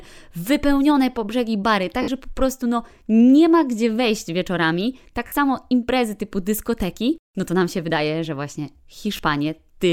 wypełnione po brzegi bary, także po prostu no nie ma gdzie wejść wieczorami, tak samo imprezy typu dyskoteki, no to nam się wydaje, że właśnie Hiszpanie